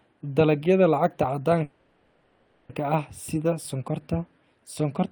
Dalagyada lacagta caddaanka ah sida sonkorta sonkorta